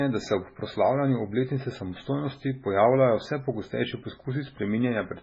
da se ob proslavljanju obletnice samostojnosti pojavljajo vse pogostejši poskusi spreminjanja